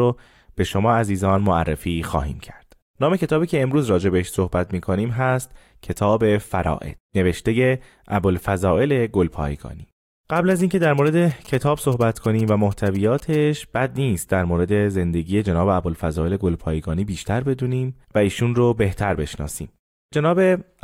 رو به شما عزیزان معرفی خواهیم کرد نام کتابی که امروز راجع بهش صحبت می کنیم هست کتاب فرائد نوشته ابوالفضائل گلپایگانی قبل از اینکه در مورد کتاب صحبت کنیم و محتویاتش بد نیست در مورد زندگی جناب ابوالفضائل گلپایگانی بیشتر بدونیم و ایشون رو بهتر بشناسیم. جناب